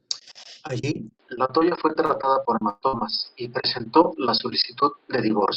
Allí, La Toya fue tratada por hematomas y presentó la solicitud de divorcio.